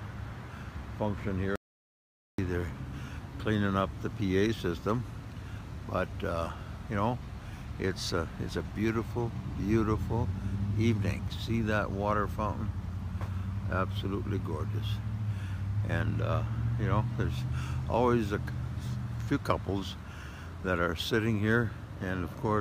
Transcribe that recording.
function here see they're cleaning up the PA system, but uh, you know, it's a, it's a beautiful, beautiful evening. See that water fountain? Absolutely gorgeous. And uh, you know, there's always a few couples that are sitting here, and of course